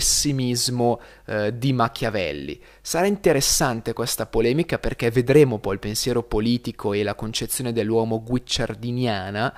pessimismo eh, di Machiavelli. Sarà interessante questa polemica perché vedremo poi il pensiero politico e la concezione dell'uomo guicciardiniana